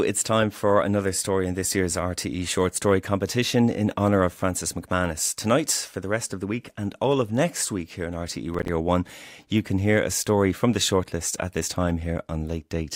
it's time for another story in this year's RTE Short Story competition in honour of Francis MacManus. Tonight, for the rest of the week and all of next week here on RTE Radio 1, you can hear a story from the shortlist at this time here on Late Date.